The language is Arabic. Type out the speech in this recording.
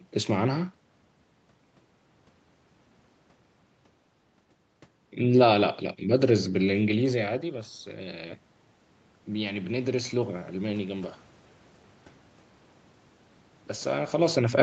تسمع عنها؟ لا لا لا بدرس بالانجليزي عادي بس آه، يعني بندرس لغة ألماني جنبها بس آه، خلاص انا في